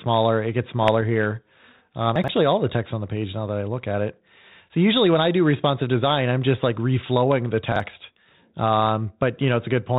smaller. It gets smaller here. Um, actually, all the text on the page now that I look at it. So usually when I do responsive design, I'm just like reflowing the text. Um, but you know, it's a good